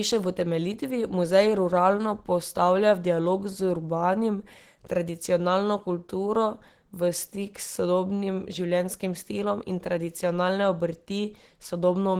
piše v utemeljitvi, muzej ruralno postavlja v dialog z urbanim, tradicionalno kulturo v stik s sodobnim življenjskim stilom in tradicionalne obrti s sodobno